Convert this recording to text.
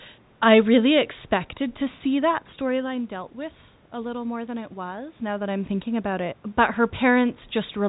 I really expected to see that storyline dealt with a little more than it was now that I'm thinking about it. But her parents just